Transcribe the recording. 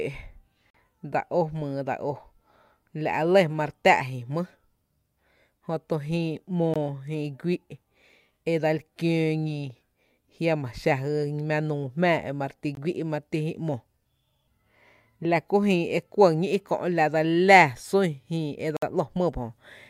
dsa ó jmyy dsa ó, la’ lɇ ma re t ⱥⱥ’ jï jmý, jötu jïï ‘moo jïï guï’ e dseli kiöö ñiñi jiama xa jy mⱥⱥ nuu jmⱥⱥ ma re ti guí’, la kú jïï e kuɇ ñí’ kö’ dsa li laa sún jïï e dse ‘ló jmý ba jö,